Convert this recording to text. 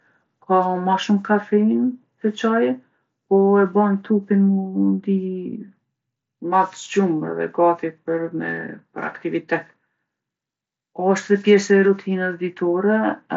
Ka ma shumë kafeinë se çaji, po e bon trupin mu ndi ma t'zgjum edhe gati për me, për aktivitet. Osht edhe pjesë e rutinës ditore